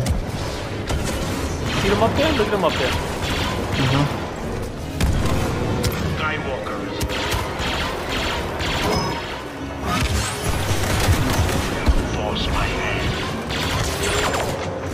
See them up there? Look at them up there. Mm -hmm. Skywalker Force my hand.